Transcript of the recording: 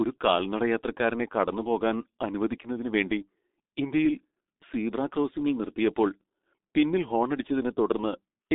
ഒരു കാൽനടയാത്രക്കാരനെ കടന്നുപോകാൻ അനുവദിക്കുന്നതിനുവേണ്ടി ഇന്ത്യയിൽ സീബ്ര ക്രോസിംഗിൽ നിർത്തിയപ്പോൾ പിന്നിൽ ഹോണടിച്ചതിനെ തുടർന്ന്